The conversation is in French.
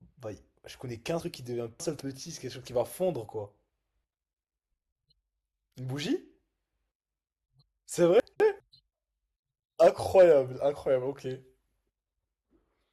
Bah, je connais qu'un seul truc qui devient petit, c'est quelque chose qui va fondre, quoi. Une bougie? C'est vrai? Incroyable, incroyable, ok.